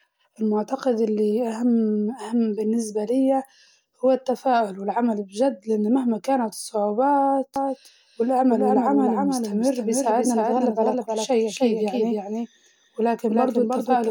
المعتقد اللي أهم أهم بالنسبة ليا هو التفاؤل والعمل بجد، لأنه مهما كانت الصعوبات والأمل والعمل المستمر بيساعدنا نتغلب على كل شي أكيد يعني، ولكن برضه التفاؤل